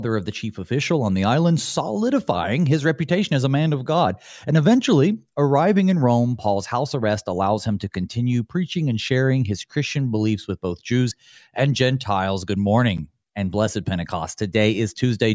of the chief official on the island, solidifying his reputation as a man of God. And eventually, arriving in Rome, Paul's house arrest allows him to continue preaching and sharing his Christian beliefs with both Jews and Gentiles. Good morning and blessed Pentecost. Today is Tuesday,